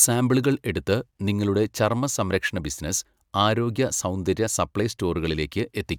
സാമ്പിളുകൾ എടുത്ത് നിങ്ങളുടെ ചർമ്മസംരക്ഷണ ബിസിനസ്സ്, ആരോഗ്യ, സൗന്ദര്യ, സപ്ലൈ സ്റ്റോറുകളിലേക്ക് എത്തിക്കുക.